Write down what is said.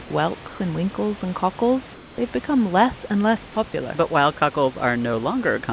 whelks and winkles and cockles They've become less and less popular. But while cockles are no longer